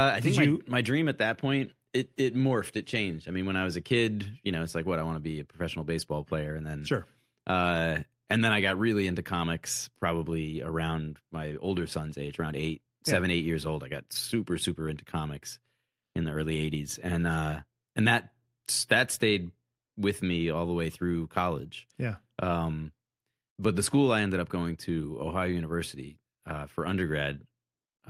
I think my, you, my dream at that point it it morphed, it changed. I mean, when I was a kid, you know, it's like what I want to be a professional baseball player, and then sure, uh, and then I got really into comics probably around my older son's age, around eight, yeah. seven, eight years old. I got super super into comics in the early '80s, and uh, and that that stayed with me all the way through college. Yeah. Um, but the school I ended up going to, Ohio University, uh, for undergrad,